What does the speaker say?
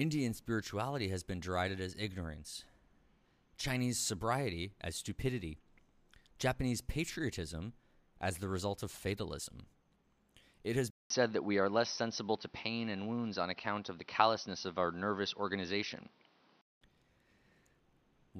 Indian spirituality has been derided as ignorance, Chinese sobriety as stupidity, Japanese patriotism as the result of fatalism. It has been said that we are less sensible to pain and wounds on account of the callousness of our nervous organization.